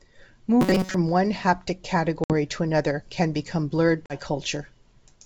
Moving from one haptic category to another can become blurred by culture.